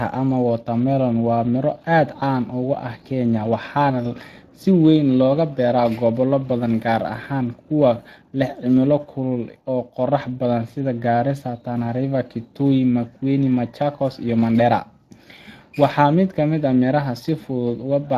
ama watermelon waa miro aad caan uga ah Kenya, waxaana si weyn looga beeraa gobollo badan, gaar ahaan kuwa leh cimilo kulul oo qorrax badan sida Garissa, Tana River, Kitui, Makueni, Machakos, iyo Mandera. Waa mid ka mid ah miraha si fudud u